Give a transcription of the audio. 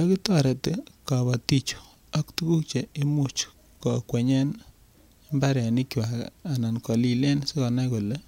kitoreti kobotichu ak tuguk che imuch kokwenyen mbarenikwak ana kolilen asi konai kole